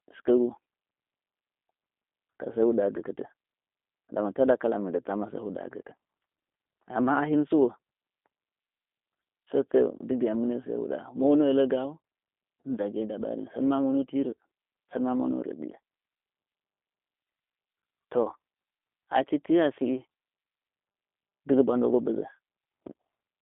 sɨkɚgu ka sɚ huɗaa gɚkɨtɚ amma taɗa kala mɨndɚ tsuma sɚ huɗaa gɚkɨn amma ahim sɨo sɚtɚtɚɚ dɨgɨya mɨnɚ sɚ huɗaa nzagɨye nda ɓarin sɚn ma monu ti rɚ sɚn ma monu rɚgɨye to achi tɨya sɨi’ dɨgɨ ɓwandɨvɚgu a ɓɨz